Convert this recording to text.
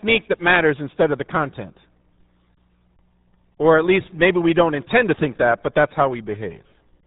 technique that matters instead of the content. Or at least maybe we don't intend to think that, but that's how we behave.